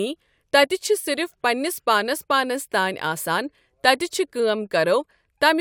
تتہ چھ صرف پنٛنس پانس پانس تانۍ آسان تتہ چھ کٲم کرو تمیک